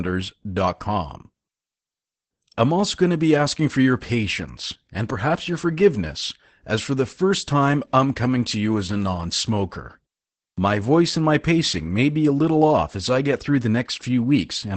furbearerdefenders.com. I'm also going to be asking for your patience and perhaps your forgiveness as for the first time, I'm coming to you as a non smoker. My voice and my pacing may be a little off as I get through the next few weeks and